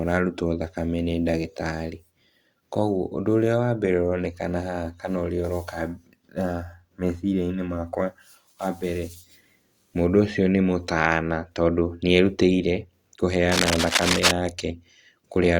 ũrarutwo thakame nĩ ndagĩtarĩ. Koguo ũndũ ũrĩa wa mbere ũroneka haha kana ũroka meciria-inĩ makwa wa mbere, mũndũ ũcio nĩ mũtana tondũ nĩerutĩire kũheyana thakame yake kũrĩ